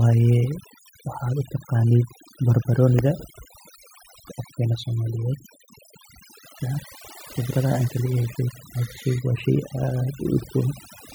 waxa u taqanit barbaronika afakana somaliyet, qebarada ankaleyahay sheygani wa sheey aad u udgoon